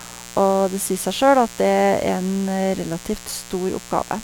Og det sier seg sjøl at det er en relativt stor oppgave.